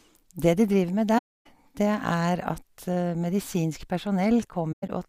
Det de driver med der, det er at medisinsk personell kommer og